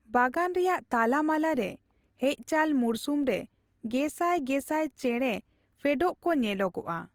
ᱵᱟᱜᱟᱱ ᱨᱮᱭᱟᱜ ᱛᱟᱞᱟᱢᱟᱞᱟ ᱨᱮ, ᱦᱮᱡᱪᱟᱞ ᱢᱩᱨᱥᱩᱢ ᱨᱮ ᱜᱮᱥᱟᱭ ᱜᱮᱥᱟᱭ ᱪᱮᱬᱮ ᱯᱷᱮᱰᱚᱜ ᱠᱚ ᱧᱮᱞᱚᱜᱼᱟ ᱾